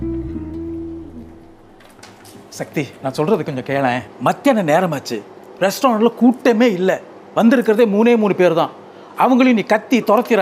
சக்தி நான் சொல்றது கொஞ்சம் கேளேன் மத்தியான நேரமாச்சு ரெஸ்டாரண்ட்டில் கூட்டமே இல்லை வந்திருக்கிறதே மூணே மூணு பேர் தான் அவங்களையும் நீ கத்தி துரத்திடாத